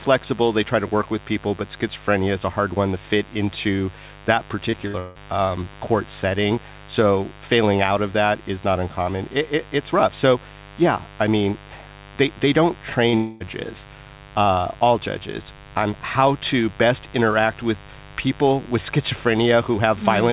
flexible, they try to work with people, but schizophrenia is a hard one to fit into that particular um, court setting. So failing out of that is not uncommon. It, it, it's rough. So, yeah, I mean, they, they don't train judges. Uh, all judges on how to best interact with people with schizophrenia who have mm-hmm. violent